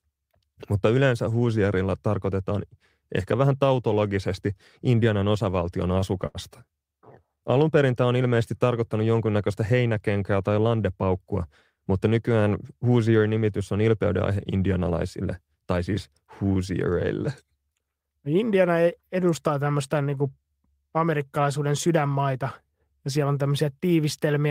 mutta yleensä Hoosierilla tarkoitetaan ehkä vähän tautologisesti Indianan osavaltion asukasta. Alun perin tämä on ilmeisesti tarkoittanut jonkunnäköistä heinäkenkää tai landepaukkua, mutta nykyään Hoosier-nimitys on ilpeyden aihe indianalaisille – tai siis Hoosierille. Indiana edustaa tämmöistä niin kuin amerikkalaisuuden sydänmaita ja siellä on tämmöisiä tiivistelmiä,